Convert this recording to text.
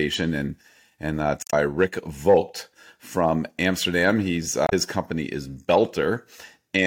innovation and and uh, by Rick Voogt from Amsterdam. He's uh, his company is Belter,